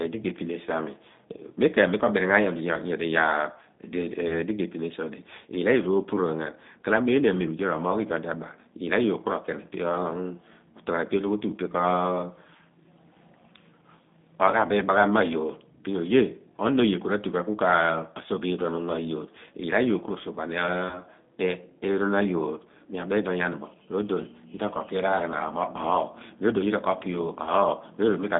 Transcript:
di kepẖin esin ami. Mi keeny mi koḇenighan iyaal a yoor, ro/puruangnan ghalamo yoor omoogh igbarabara yoor rotuol ghan epe ologho-otu bin koopuruan. bin onoon oye ratughan ko soph liruen kungo iyoor. Iyaal a yoor ku ro sough iduon mo nyanipho, ro/don yira koki raaghana. oo oho ro/don mikaki